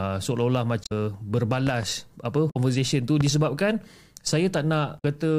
uh, seolah-olah macam kita berbalas apa conversation tu disebabkan saya tak nak kata